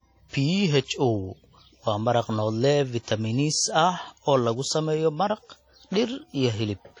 Pho waa maraq noodle Vietnamese ah oo lagu sameeyay maraq, dhir iyo hilib.